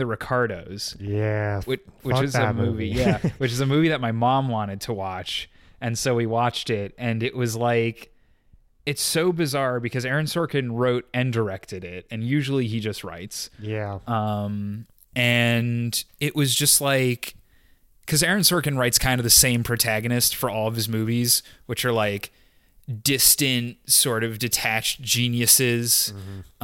the Ricardos. Yeah, which, which is a movie. movie. yeah, which is a movie that my mom wanted to watch, and so we watched it, and it was like it's so bizarre because Aaron Sorkin wrote and directed it, and usually he just writes. Yeah. Um, and it was just like because Aaron Sorkin writes kind of the same protagonist for all of his movies, which are like distant, sort of detached geniuses mm-hmm.